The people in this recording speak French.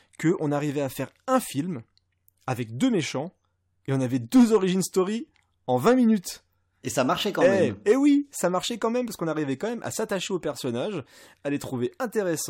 que on arrivait à faire un film avec deux méchants et on avait deux origin story en 20 minutes. Et ça marchait quand eh, même. Et, eh oui, ça marchait quand même parce qu'on arrivait quand même à s'attacher aux personnages, à les trouver intéressants,